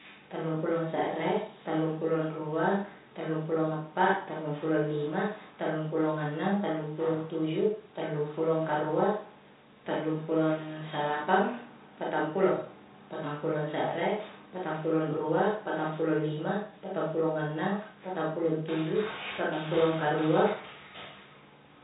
tallung pulo se're, tallung pulo rua, tallung pulo appa, tallung pulo lima, tallung pulo annang, tallung pulo tuju, tallung pulo karua, tallung pulo salapang, patang pulo, patang pulo se're, patang pulo rua, patang pulo lima, patang pulo annang, patang pulo tujuh, patang pulo karua,